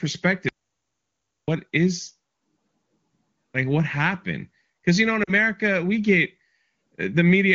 perspective, what is like what happened? Because you know in America we get uh, the media